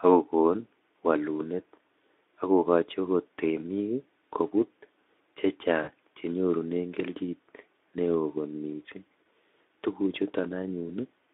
ak kokon wolunet ako kochi okot temik kobut chechang chenyorunen keljin neo kot missing' tuguchuton anyun